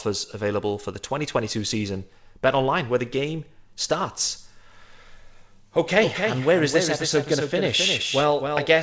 offers available for the 2022 season. BetOnline, where the game starts. Okay, and where is this episode going to finish? Well, I guess